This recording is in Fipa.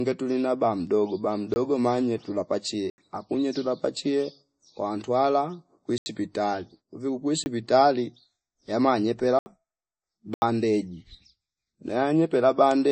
enge tuli na bamdogo bamdogo manye tula pachie akunye tula pachie wantwala kwisipitali vikukwe isipitali yamnye pela bandeji naya nyepela bandeji